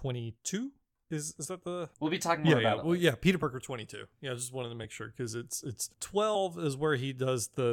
22. Is is that the? We'll be talking more yeah, about yeah. it. Well, yeah, Peter Parker 22. Yeah, I just wanted to make sure because it's it's 12 is where he does the